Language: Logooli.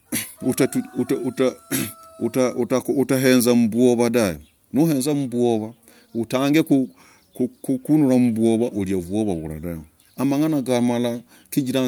uka. uka. uka. utaezaa mvyova dahv. nuezaa mvyova, utange. ku, kululah. kuvyova, ukalizaku vyovayoo dahvee. ku, hamang'ana gaa. kikilah. hinzee. kindi kujirah